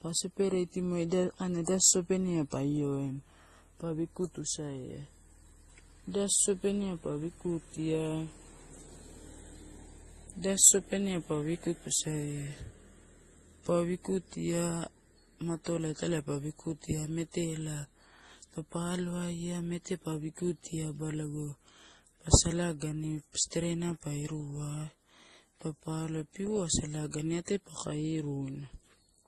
Pa sepereitimuwa ido, kaina da sosopenea pa io waina pa wikutia saia. Ida sosopenea pa wikutia pa wikutia matola italai pa wikutia, mete la. Taupa aloaia mete pa wikutia ba lago pa salagani steereina pa irua, taupa aloa piua salagani ate paku iruina.